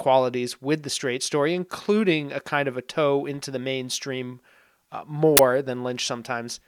qualities with the straight story, including a kind of a toe into the mainstream uh, more than Lynch sometimes